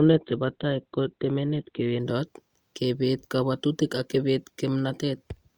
chepo tai ko temenet kewendot, kebeet kabwatutik ak kebet kimnateet.